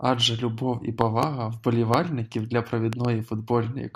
Адже любов і повага вболівальників для провідної футбольної